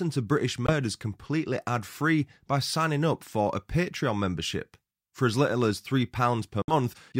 to British Murders completely ad free by signing up for a Patreon membership. For as little as £3 per month, you'll